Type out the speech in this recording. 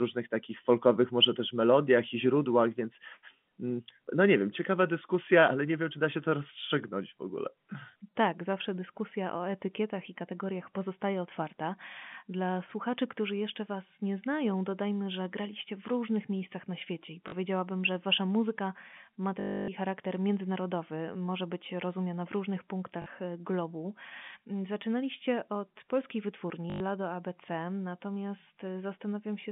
różnych takich folkowych może też melodiach i źródłach, więc Mm, no nie wiem, ciekawa dyskusja, ale nie wiem, czy da się to rozstrzygnąć w ogóle. Tak, zawsze dyskusja o etykietach i kategoriach pozostaje otwarta. Dla słuchaczy, którzy jeszcze Was nie znają, dodajmy, że graliście w różnych miejscach na świecie i powiedziałabym, że Wasza muzyka ma też charakter międzynarodowy, może być rozumiana w różnych punktach e, globu. Zaczynaliście od polskiej wytwórni Lado ABC, natomiast e, zastanawiam się,